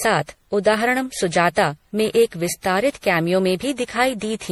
साथ 'उदाहारणम् सुजाता' में एक विस्तारित केमियो में भी दिखाई दी